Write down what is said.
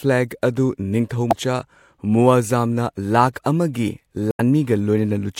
flag ꯑꯗꯨ ꯅꯤꯡꯊꯧꯃꯆꯥ ꯃꯨꯑꯥꯖꯖꯝꯅ ꯂꯥꯈ ꯑꯃꯒꯤ ꯂꯥꯟꯃꯤꯒ ꯂꯣꯏꯅꯅ